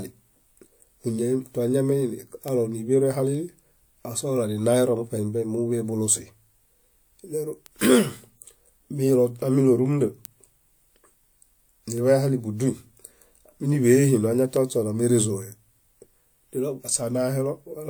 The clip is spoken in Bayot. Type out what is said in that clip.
Múñawum toañameinialo níḃero ehalili, asohula niźaninaero muṗe níźanimḃe buluusi. Milo ámilorumunda niḃay ehali búduy, níḃee hinum añatiaśona mérezohe niɭo aśe anahelo wala